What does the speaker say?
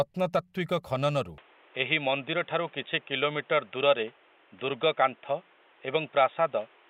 ପ୍ରତ୍ନତାତ୍ତ୍ୱିକ ଖନନରୁ ଏହି ମନ୍ଦିରଠାରୁ କିଛି କିଲୋମିଟର ଦୂରରେ ଦୁର୍ଗ କାନ୍ଥ ଏବଂ ପ୍ରାସାଦ